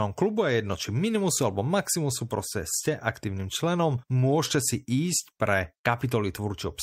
klubu je jedno či Minimusu alebo Maximusu, prostě jste aktivním členom, můžete si ísť pre kapitoly tvůrčího